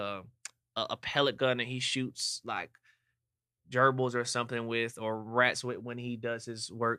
a a, a pellet gun that he shoots like gerbils or something with or rats with when he does his work